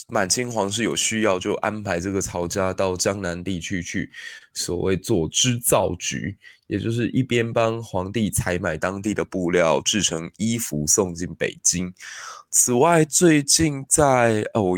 满清皇室有需要，就安排这个曹家到江南地区去，所谓做织造局，也就是一边帮皇帝采买当地的布料，制成衣服送进北京。此外，最近在哦，